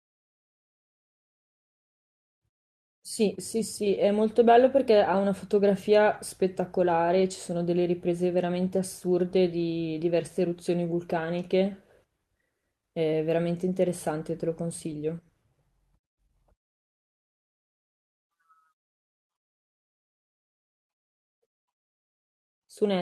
Sì, sì, sì, è molto bello perché ha una fotografia spettacolare, ci sono delle riprese veramente assurde di diverse eruzioni vulcaniche, è veramente interessante, te lo consiglio. Su